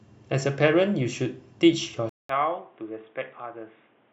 as a parent you should teach your child to respect others